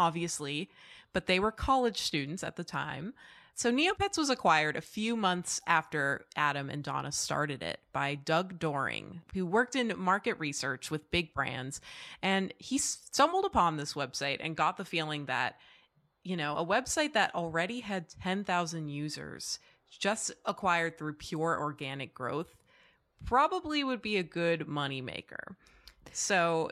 obviously, but they were college students at the time. So Neopets was acquired a few months after Adam and Donna started it by Doug Dohring, who worked in market research with big brands. And he stumbled upon this website and got the feeling that you know, a website that already had 10,000 users just acquired through pure organic growth probably would be a good moneymaker. So